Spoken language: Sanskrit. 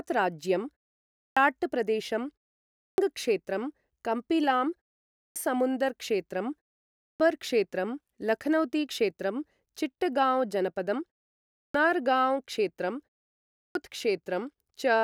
राज्यं, महराट्ट प्रदेशं, क्षेत्रं, कम्पिलां, समुन्दर् क्षेत्रं, माबर् क्षेत्रं, लखनौती क्षेत्रं, चिट्टगाँव जनपदं, सुनारगान्व् क्षेत्रं, तिरहुत् क्षेत्रं च